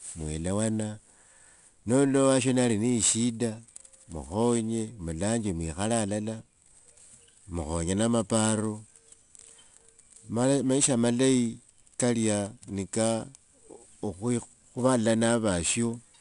mwelewana, nololola owasho nali ne ishida, mukhonye mulanje mwikhale alala, mukhonyane maparo, mene maisha malayi kalia okhwi- khuva alala na vasho,